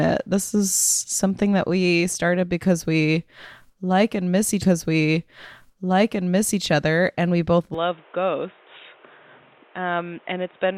This is something that we started because we like and miss each other and we both love ghosts. Um, and it's been